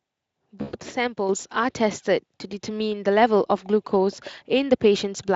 both samples are tested to determine the level of glucose in the patient's blood